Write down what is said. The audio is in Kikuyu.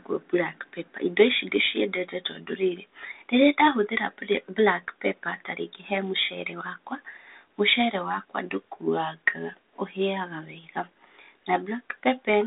black pepper. Ĩndo ici ndĩciendete tondũ rĩrĩ, rĩrĩa ndahũthĩra black pepper rĩngĩ he mũcere wakwa, mũcere wakwa ndũkuangaga, ũhĩga wega na mburaki pĩpa